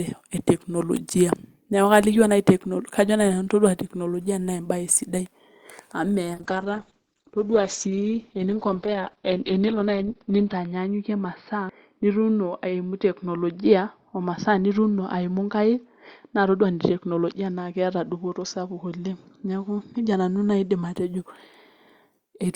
e technologia kajo naaji nani amu meya enkata todua sii tenelo naaji nintanaanyukie imasaa nituuni o noonkaik naa todua technologia ajo keeta dupoto sapuk oleng neeku nejia nanu aidim atejo